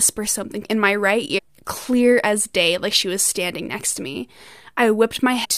whisper something in my right ear, clear as day, like she was standing next to me. I whipped my head to